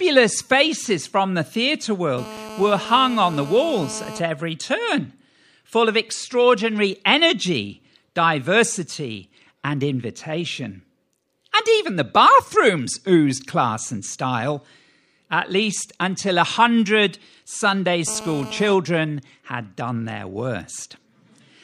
Fabulous faces from the theatre world were hung on the walls at every turn, full of extraordinary energy diversity, and invitation. And even the bathrooms oozed class and style, at least until a hundred Sunday school children had done their worst.